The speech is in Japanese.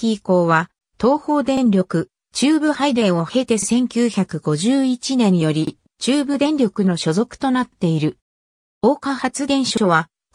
気以降は、東方電力、中部配電を経て1951年より、中部電力の所属となっている。大華発電所は、